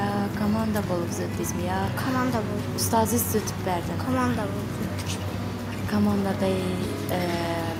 yo komanda bo'lib o'tdingizmi yo komanda bo'lib ustozingiz o'tib berdi komanda bo'lib o'tdik komandada e,